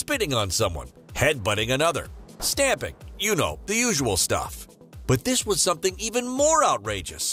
spitting on someone, headbutting another, stamping, you know, the usual stuff. But this was something even more outrageous.